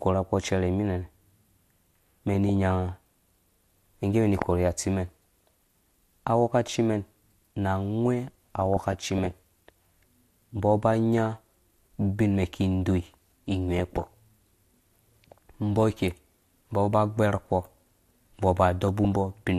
korha kpɔ cɛrɛ ni minɛnɛ mɛn ni yau ngu mɛn ni korhuwe atsi mɛn aukaci mɛn na aghwɛ awɔkaci mɛn mbɔ ba nya ubin mɛn ki doi i ghwe kpɔ mbɔ ikei mbɔ ba gbɛr kpɔ mbɔ ba ɔbɔ mbɔ ubinmɛn